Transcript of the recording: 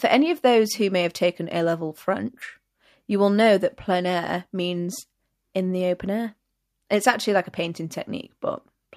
for any of those who may have taken A level French, you will know that plein air means in the open air. It's actually like a painting technique, but